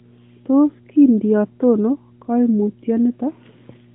Tos kindiotono koimutioniton?